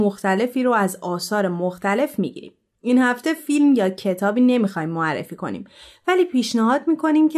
مختلفی رو از آثار مختلف میگیریم. این هفته فیلم یا کتابی نمیخوایم معرفی کنیم ولی پیشنهاد میکنیم